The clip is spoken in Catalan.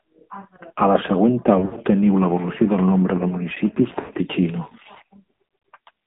A la següent taula teniu l'evolució del nombre de municipis Ticino.